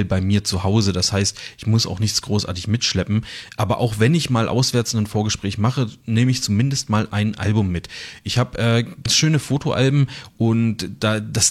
bei mir zu Hause, das heißt, ich muss auch nichts großartig mitschleppen, aber auch wenn ich mal auswärts ein Vorgespräch mache, nehme ich zumindest mal ein Album mit. Ich habe äh, ganz schöne Fotoalben und da, das,